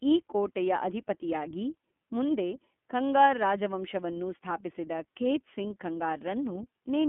ಈ ಕೋಟೆಯ ಅಧಿಪತಿಯಾಗಿ ಮುಂದೆ ಖಂಗಾರ್ ರಾಜವಂಶವನ್ನು ಸ್ಥಾಪಿಸಿದ ಖೇತ್ ಸಿಂಗ್ ಖಂಗಾರ್‌ರನ್ನು